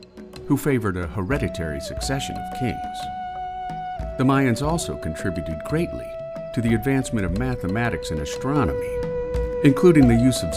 who favored a hereditary succession of kings. The Mayans also contributed greatly to the advancement of mathematics and astronomy, including the use of